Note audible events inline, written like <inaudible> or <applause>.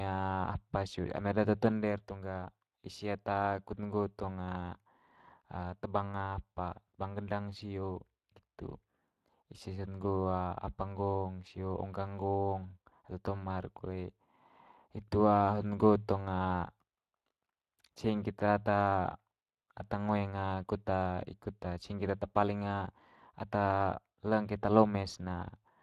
apa sio eme data tua ende'r tong ga ise ata kut nggo tong <hesitation> tebang apa tebang gendang sio, nggitu. Ise sot nggo apa nggong sio ongga nggong ata tua ema'r kole. Hitu hot nggo tong ceing keta ata ata ngoeng kut ikut ceing keta ata paling ata leng keta lomes na